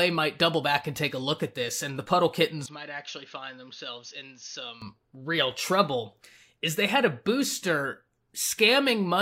might double back and take a look at this, and the Puddle Kittens might actually find themselves in some real trouble, is they had a booster scamming